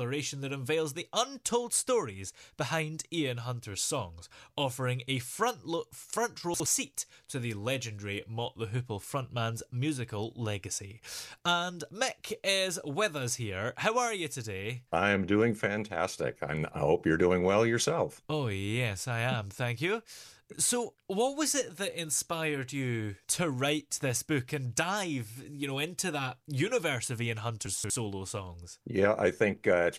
exploration that unveils the untold stories behind Ian Hunter's songs, offering a front, lo- front row seat to the legendary Mott the Hoople frontman's musical legacy. And Mick is with us here. How are you today? I am doing fantastic. I'm, I hope you're doing well yourself. Oh, yes, I am. Thank you. So, what was it that inspired you to write this book and dive, you know, into that universe of Ian Hunter's solo songs? Yeah, I think uh, it's